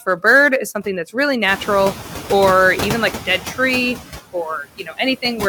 for a bird is something that's really natural or even like a dead tree or, you know, anything